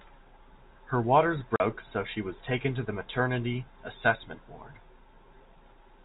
Her waters broke so she was taken to the maternity assessment ward.